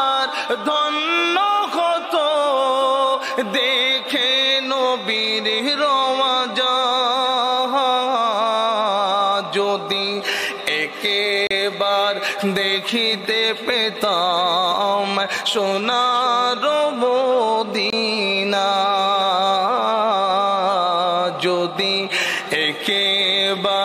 ধন্য কত দেখে নবীর রাজ যদি একেবার দেখিতে পেতাম সোনার বদিনা যদি একেবার